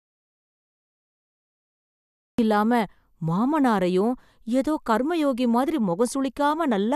மட்டுமில்லாம, மாமனாரையும் எதோ கர்ம யோகி மாதிரி முகம் சுளிக்காம, நல்லா